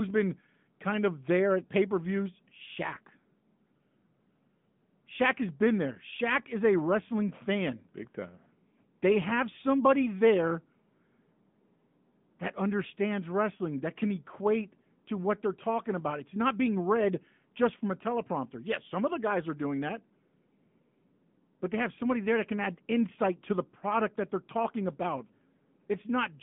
been kind of there at pay per views? Shaq. Shaq has been there. Shaq is a wrestling fan. Big time. They have somebody there that understands wrestling, that can equate to what they're talking about. It's not being read just from a teleprompter. Yes, some of the guys are doing that, but they have somebody there that can add insight to the product that they're talking about. It's not